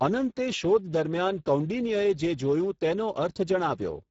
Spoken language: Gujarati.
અનંતે શોધ દરમિયાન કૌંડિન્યએ જે જોયું તેનો અર્થ જણાવ્યો.